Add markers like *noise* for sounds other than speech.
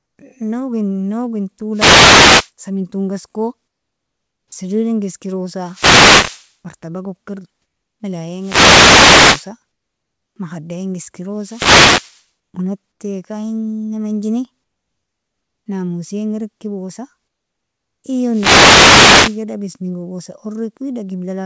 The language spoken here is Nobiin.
*hesitation* nogin tola samintongasko sriring giskirosa, martaba gokir milayainga tifa fershosa makhaddinga iskirosa unate kanjamanjini, namosiainga rikibosa iyon editodinga jigida bismi gogosa orrikwida giblalak